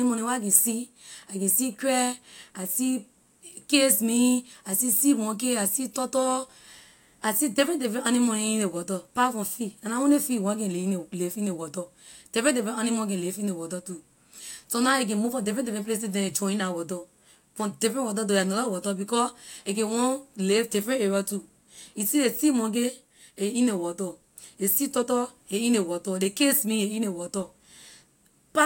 animal neh where I can see I can see crab I see kiss meat I see sea monkey I see turtle I see different different animal neh in ley water part from fee la na only fee one can lee in ley live in ley water different different animal can live in ley water too sometime a can move from different different places then a jump in la water from different water to another water because a can want live different area too. you see ley sea monkey a in ley water ley sea turtle a in ley water ley kiss meat a in ley water part